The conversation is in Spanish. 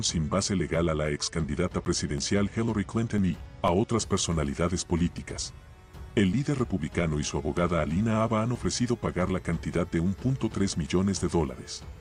sin base legal a la ex candidata presidencial Hillary Clinton y a otras personalidades políticas. El líder republicano y su abogada Alina Aba han ofrecido pagar la cantidad de 1.3 millones de dólares,